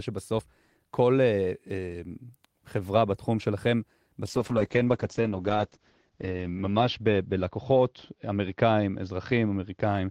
שבסוף כל אה, אה, חברה בתחום שלכם, בסוף אולי כן בקצה נוגעת אה, ממש ב, בלקוחות אמריקאים, אזרחים אמריקאים.